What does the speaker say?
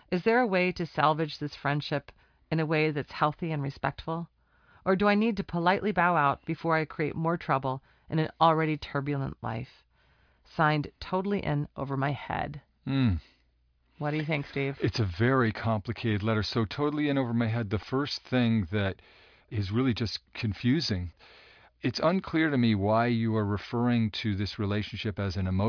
Is there a way to salvage this friendship in a way that's healthy and respectful? Or do I need to politely bow out before I create more trouble in an already turbulent life? Signed totally in over my head. Mm. What do you think, Steve? It's a very complicated letter. So, totally in over my head. The first thing that is really just confusing. It's unclear to me why you are referring to this relationship as an